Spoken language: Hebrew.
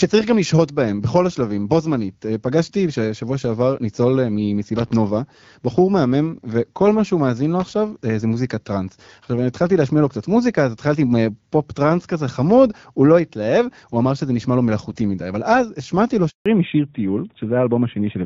שצריך גם לשהות בהם, בכל השלבים, בו זמנית. אה, פגשתי בשבוע שעבר ניצול אה, ממסיבת נובה, בחור מהמם, וכל מה שהוא מאזין לו עכשיו אה, זה מוזיקה טראנס. עכשיו, אני התחלתי להשמיע לו קצת מוזיקה, אז התחלתי עם פופ טראנס כזה חמוד, הוא לא התלהב, הוא אמר שזה נשמע לו מלאכותי מדי. אבל אז השמעתי לו שירים משיר טיול, שזה האלבום השני של